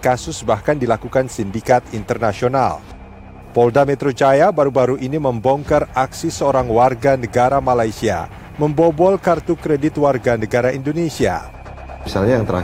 kasus bahkan dilakukan sindikat internasional. Polda Metro Jaya baru-baru ini membongkar aksi seorang warga negara Malaysia membobol kartu kredit warga negara Indonesia. Misalnya yang terakhir